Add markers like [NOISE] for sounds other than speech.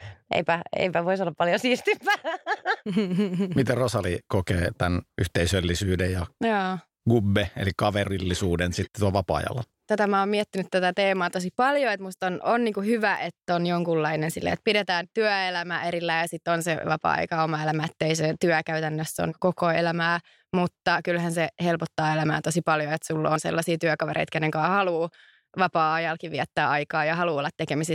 eipä, eipä voisi olla paljon siistimpää. [LAUGHS] Miten Rosali kokee tämän yhteisöllisyyden ja Jaa. gubbe, eli kaverillisuuden sitten tuon vapaa-ajalla? tätä mä oon miettinyt tätä teemaa tosi paljon, että musta on, on niin kuin hyvä, että on jonkunlainen sille, että pidetään työelämä erillään ja sitten on se vapaa-aika oma elämä, ettei se työkäytännössä käytännössä on koko elämää, mutta kyllähän se helpottaa elämää tosi paljon, että sulla on sellaisia työkavereita, kenen kanssa haluaa vapaa ajalkin viettää aikaa ja haluaa olla tekemisissä,